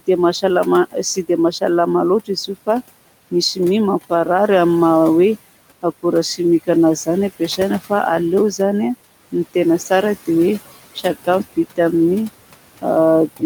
dia mahasalama, tsy dia mahasalama loatra izy io fa misy mi mamparary amin'ny maha hoe akora simika anazy zany no ampesaina. Fa aleo zany a ny tena tsara dia hoe sakafo vita amin'ny